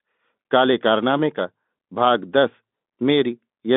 काले कारनामे का भाग दस मेरी